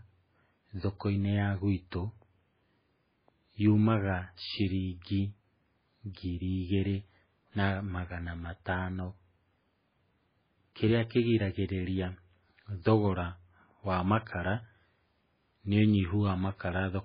thoko-inĩ itũ yumaga ciringi ngiri igĩrĩ na magana matano. Kĩrĩa kĩgiragĩrĩria thogora wa makara nĩ ũnyihu wa makara